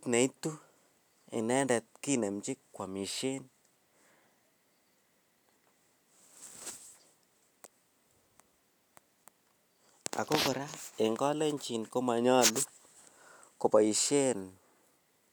neitu inendet kinemchi kwomishen ak ko kora en kolenjin komonyolu koboishen